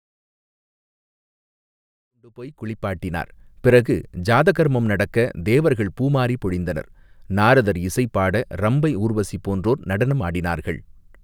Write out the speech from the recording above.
அவர் தன் மகனான சுகரை கங்கைக்கு கொண்டு போய் குளிப்பாட்டினார் பிறகு ஜாதகர்மம் நடக்க தேவர்கள் பூமாரி பொழிந்தனர் நாரதர் இசைபாட ரம்பை ஊர்வசி போன்றோர் நடனம் ஆடினார்கள்.